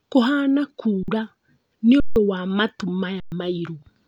Kuhana kura nĩũndũ wa matu maya mairũ